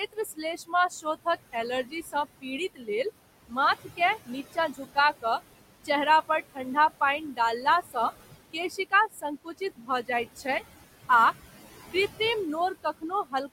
नेत्रश्लेष्माशोथक एलर्जीसँ पीड़ित लेल, माथकेँ नीचा झुका कऽ चेहरा पर ठण्डा पानि डाललासँ केशिका संकुचित भऽ जाइत छै, आ कृत्रिम नोर कखनो हल्का